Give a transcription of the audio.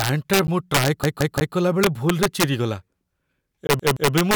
ପ୍ୟାଣ୍ଟଟା ମୁଁ ଟ୍ରାଏ କଲା ବେଳେ ଭୁଲ୍‌ରେ ଚିରିଗଲା । ଏବେ ମୁଁ